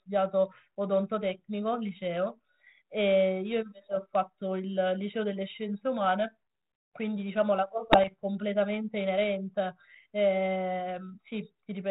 studiato odontotecnico al liceo e io invece ho fatto il liceo delle scienze umane quindi diciamo la cosa è completamente inerente. Eh, sì, ti